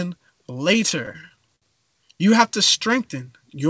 later. You have to strengthen